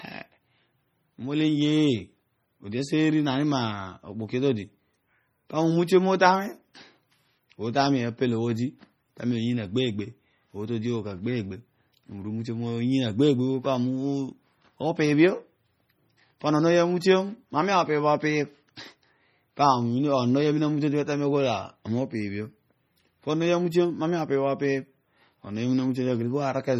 eh, ami ughol eh yee, odo aseeri mokpoki obho todi, pami useeriani mobhami ponon ooy amutiom topadi ama agbo ami upiibh io ronon ooy amutiom mami opiibh opiibh, onon ooy amina amutiom,